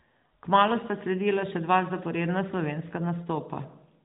Kmalu sta sledila še dva zaporedna slovenska nastopa.